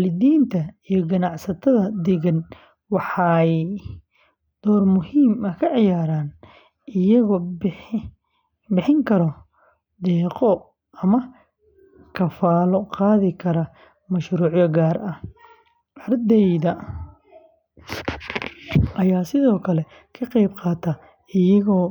Waalidiinta iyo ganacsatada deegaanka waxay door muhiim ah ka ciyaaraan, iyagoo bixin kara deeqo ama kafaalo qaadi kara mashruucyo gaar ah. Ardayda ayaa sidoo kale ka qayb qaata iyagoo.